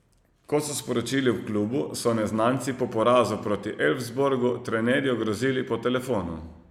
Kot so sporočili v klubu, so neznanci po porazu proti Elfsborgu trenerju grozili po telefonu.